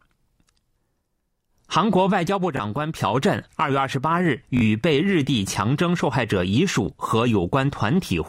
韩国外交部长官朴振二月二十八日与被日帝强征受害者遗属和有关团体